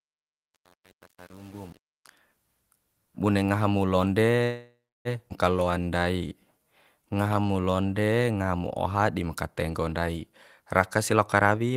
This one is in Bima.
na lao kai ta sarumbu mu bune ngaha mu londe kaloa ndai ngaha mu londe ngaha mu oha dim katenggo ndai raka si lao karawi